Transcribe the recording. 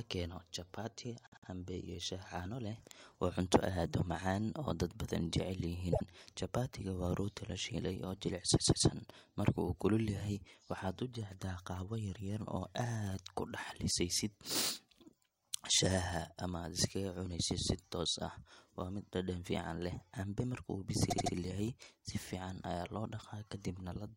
keeno chapati, cambe, iyo shaah caano leh, waa cunto aad u macaan oo dad badan jecel yihiin. Chapati ga waa rooti la shiilay oo jilicsan. Marka uu kulul yahay, waxaad u jeexdaa qaybo yar yar oo aad ku dhex lisaysid shaaha ama aad iskaga cunaysid si toos ah. Waa mid dhadhan fiican leh. Cambe marka uu bisil yahay, si fiican ayaa loo dhaqaa, kadibna la